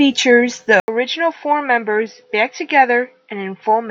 features the original four members back together and in full